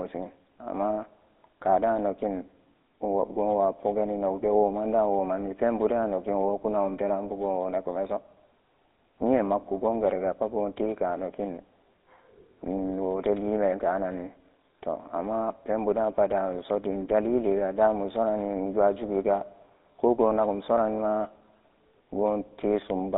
mosin amma kadaan nokin goonwagi a de woman da woomanni penbudaan nokovo kunaguma teran goon wo nakumanteso nyen makku gongari ga pat goon nyeke ka nokin wo de liiman kaani toh amma penbudaan pa damumso dim daliliga damum soranni nba juguga ko goon nagum soranma goon tesum